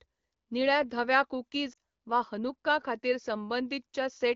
निळ्या धव्या कुकीज वा हनुक्का खातीर संबंदीत च्या सेट